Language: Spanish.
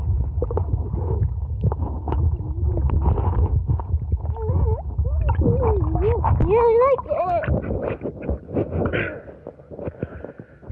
You